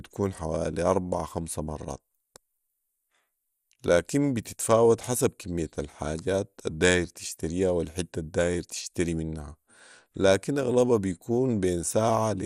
بتكون حوالي اربعه خمس مرات ، لكن بتتفاوت حسب كمية الحاجات الداير تشتريها والحته الداير تشتري منها ، لكن اغلبها بيكون بين ساعه لي